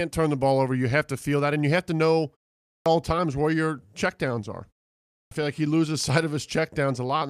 turn the ball over. You have to feel that, and you have to know – all times where your checkdowns are. feel like he loses sight of his checkdowns a lot, and